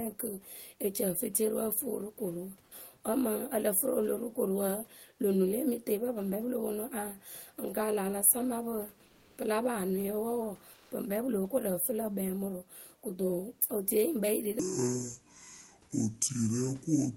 kɨ e ci ǝ fɨ dierǝ we ǝ fɨ o ru koru. Wǝ́ mǝŋ ǝ lǝ fɨ pǝ o lo ru koruwǝ wǝ́ lö nuŋ le eliteepǝ pɨ lo po nuŋ aŋ ŋ kaa ŋlǝ̈ a la sama pɨ pɨla paanʊtǝ wǝǝ pǝ ŋkpɛ pɨ lóo koru ǝ fɨ lǝ̈ kpɛmʊrʊ. Kɨto otuiye yǝ ŋkpɛ yǝ ri rǝ otui rɛ ko